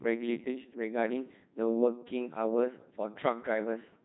regarding the working hours for truck drivers